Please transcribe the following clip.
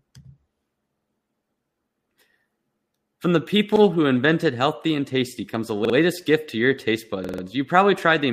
From the people who invented healthy and tasty comes the latest gift to your taste buds. You probably tried the